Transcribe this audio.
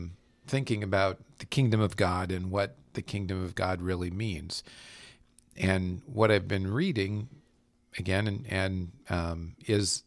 thinking about the kingdom of God and what the kingdom of God really means. And what I've been reading again and, and um, is